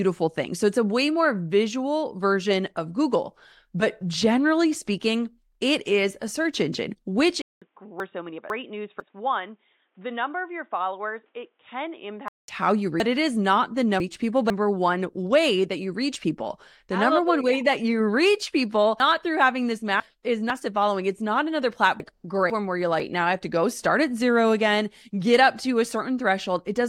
beautiful things. So it's a way more visual version of Google. But generally speaking, it is a search engine, which is great news for so many of us. One, the number of your followers, it can impact how you reach people, but it is not the number one way that you reach people. The number one way that you reach people is not through having this massive following. It's not another platform where you're like, great, now I have to go start at zero again, get up to a certain threshold. It doesn't